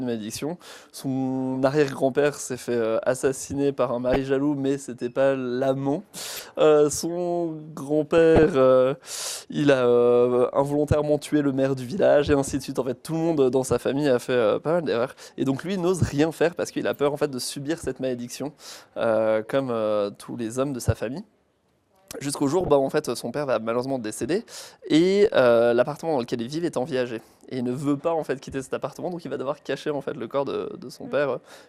une malédiction. Son arrière-grand-père s'est fait euh, assassiner par un mari jaloux, mais c'était pas l'amant. Euh, son grand-père, il a involontairement tué le maire du village et ainsi de suite. En fait, tout le monde dans sa famille a fait pas mal d'erreurs, et donc lui n'ose rien faire parce qu'il a peur en fait de subir cette malédiction, comme tous les hommes de sa famille. Jusqu'au jour où, bah, en fait, son père va malheureusement décéder et euh, l'appartement dans lequel il vit est enviagé. Et il ne veut pas en fait quitter cet appartement, donc il va devoir cacher en fait le corps de, son mm. père